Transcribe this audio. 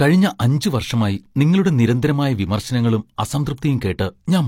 കഴിഞ്ഞ അഞ്ച് വർഷമായി നിങ്ങളുടെ നിരന്തരമായ വിമർശനങ്ങളും, അസംതൃപ്തിയും കേട്ട് ഞാൻ